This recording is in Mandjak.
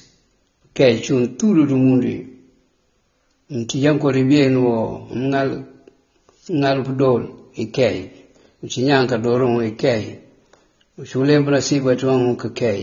Pëkeey cúun túuduŋ ţí umundu wí. Mënţíj ank koo dí beenu woo amëŋal pëdoo wul ikeey, ucí ñaan kadoo luŋ úu ikeey, ucí wuleemp nasiyën baţí waŋu këkeey.